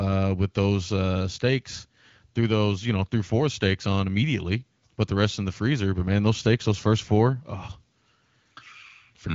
with those steaks, threw those, you know, threw four steaks on immediately, put the rest in the freezer. But man, those steaks, those first four, oh, Forget